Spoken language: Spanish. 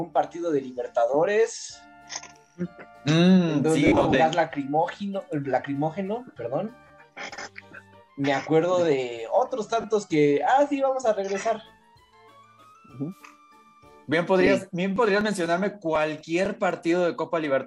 partido de Libertadores, mm, donde sí, donde... lacrimógeno, lacrimógeno, perdón me acuerdo de otros tantos que, ah, sí, vamos a regresar. Bien podrías, bien podrías mencionarme cualquier partido de Copa